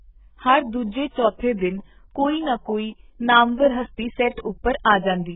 ਹਰ ਦੂਜੇ ਚੌਥੇ ਦਿਨ ਕੋਈ ਨਾ ਕੋਈ ਨਾਮਵਰ ਹਸਤੀ ਸੈੱਟ ਉੱਪਰ ਆ ਜਾਂਦੀ.